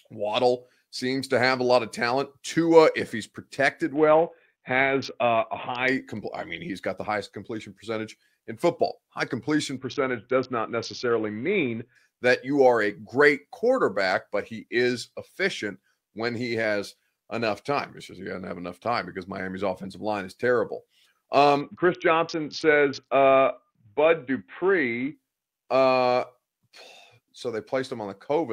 Waddle seems to have a lot of talent. Tua, if he's protected well, has a, high, compl- I mean, he's got the highest completion percentage in football. High completion percentage does not necessarily mean that you are a great quarterback, but he is efficient when he has enough time. It's just he doesn't have enough time because Miami's offensive line is terrible. Um, Chris Johnson says uh, Bud Dupree, uh, so they placed him on the COVID